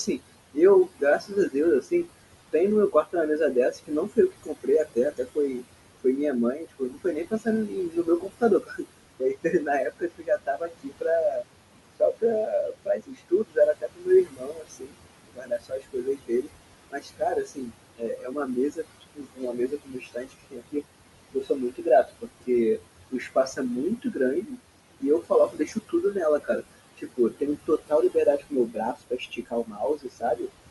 assim, eu, graças a Deus, assim, tenho no meu quarto uma mesa dessa que não foi eu que comprei até, até foi, foi minha mãe. Tipo, não foi nem pensando em- no meu computador. Foi, na época, tipo, já tava aqui pra, só pra, pra esses estudos, era até pro meu irmão, assim, guardar só as coisas dele. Mas, cara, assim, é, é uma mesa, tipo, uma mesa como estante que tem aqui, que eu sou muito grato, porque o espaço é muito grande. E eu coloco, deixo tudo nela, cara. Tipo, eu tenho total liberdade com o meu braço pra esticar o mouse, sabe?